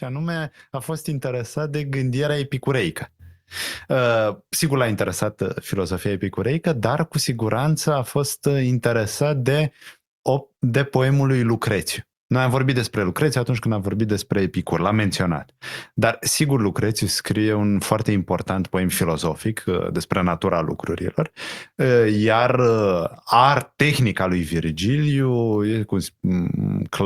anume a fost interesat de gândirea epicureică. Uh, sigur l-a interesat uh, filozofia epicureică, dar cu siguranță a fost uh, interesat de, de poemul lui Lucrețiu. Noi am vorbit despre Lucrețiu atunci când am vorbit despre Epicur, l-am menționat. Dar sigur Lucrețiu scrie un foarte important poem filozofic uh, despre natura lucrurilor, uh, iar uh, art tehnica lui Virgiliu e